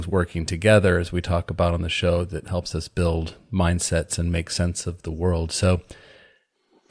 working together, as we talk about on the show, that helps us build mindsets and make sense of the world. So,